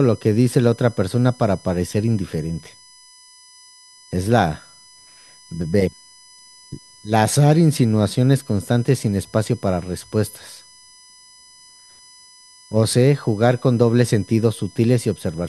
lo que dice la otra persona para parecer indiferente. Es la A. B, lazar insinuaciones constantes sin espacio para respuestas. O C, jugar con dobles sentidos sutiles y observar